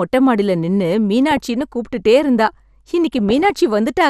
மொட்டை மாடில நின்னு மீனாட்சீன்னு கூப்ட்டுட்டே இருந்தா... இன்னிக்கு மீனாட்சி வந்துட்டாக்கா.